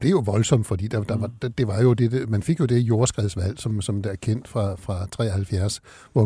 blev jo voldsomt, fordi der, der mm. var, det var jo det, man fik jo det jordskredsvalg, som, som der er kendt fra, fra 73, hvor